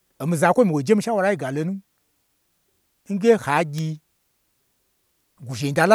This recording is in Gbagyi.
omii zakwoi ɓon wo je mii shaurai ga lonu, nge ha gyi gwuzhenda